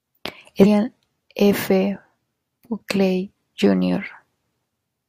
Es William F. Buckley, Jr.